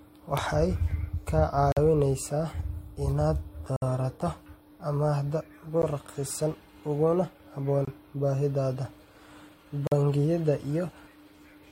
waxay kaa caawinaysaa inaad doorato amaahda ugu raqiisan uguna habboon baahidaada. Bangiyada iyo